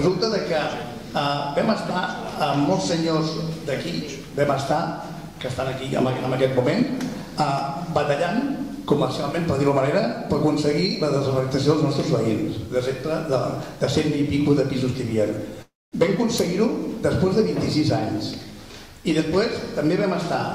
Resulta de que eh, vam estar amb molts senyors d'aquí, vam estar, que estan aquí en, en aquest moment, eh, batallant comercialment, per dir-ho manera, per aconseguir la desafectació dels nostres veïns, de, de, de i pico de pisos que hi havia. Vam aconseguir-ho després de 26 anys. I després també vam estar,